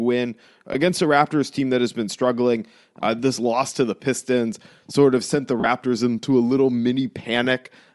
win against the Raptors team that has been struggling. Uh, this loss to the Pistons sort of sent the Raptors into a little mini panic